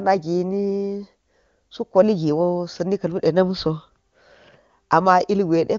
anagini suk kotogiwo sa̱ni kalu ɗanamso, amma ilgwai